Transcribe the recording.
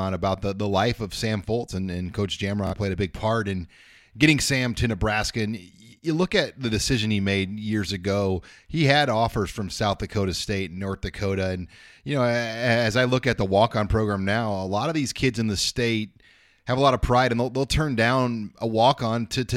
about the, the life of Sam Foltz, and, and Coach Jamrog played a big part in getting Sam to Nebraska. And you look at the decision he made years ago. He had offers from South Dakota State and North Dakota, and you know, as I look at the walk-on program now, a lot of these kids in the state have a lot of pride and they'll, they'll turn down a walk on to, to